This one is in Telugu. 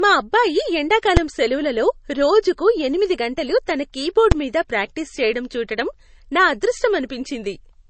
మా అబ్బాయి ఎండకాలం సెలవులలో రోజుకు ఎనిమిది గంటలు తన కీబోర్డ్ మీద ప్రాక్టీస్ చేయడం చూడటం నా అదృష్టం అనిపించింది.